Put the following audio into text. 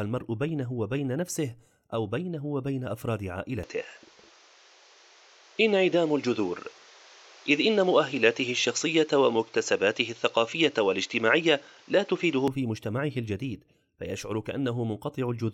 المرء بينه وبين نفسه او بينه وبين افراد عائلته انعدام الجذور إذ إن مؤهلاته الشخصية ومكتسباته الثقافية والاجتماعية لا تفيده في مجتمعه الجديد، فيشعر كأنه منقطع